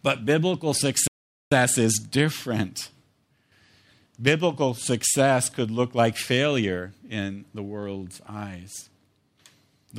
but biblical success is different. Biblical success could look like failure in the world's eyes.